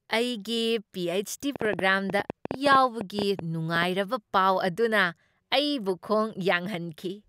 ꯑꯩꯒꯤ P. H. D. ꯄ꯭ꯔꯣꯒ꯭ꯔꯥꯝꯗ ꯌꯥꯎꯕꯒꯤ ꯅꯨꯡꯉꯥꯏꯔꯕ ꯄꯥꯎ ꯑꯗꯨꯅ ꯑꯩꯕꯨ ꯈꯣꯡ ꯌꯥꯡꯍꯟꯈꯤ꯫